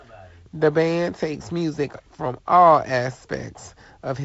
The band takes music from all aspects of